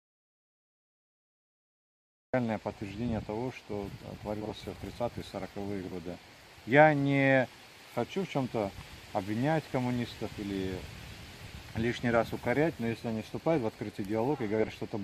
материальное подтверждение того, что творилось в 30-е 40-е годы. Я не хочу в чем-то обвинять коммунистов или лишний раз укорять, но если они вступают в открытый диалог и говорят, что это